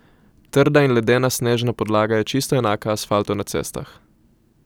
Trda in ledena snežna podlaga je čisto enaka asfaltu na cestah.